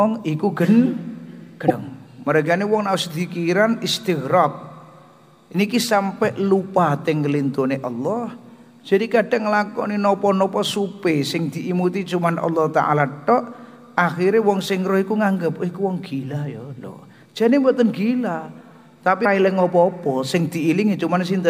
iku gen gendeng. Mereka ini wong nak zikiran istighraq. Niki sampai lupa teng nih Allah. Jadi kadang nglakoni nopo-nopo supe sing diimuti cuman Allah taala tok Akhirnya wong sing roh iku nganggep, "Eh, oh, ku wong gila ya." Lho. Jane mboten gila. Tapi ora eling apa-apa, sing diilingi cuman sinten?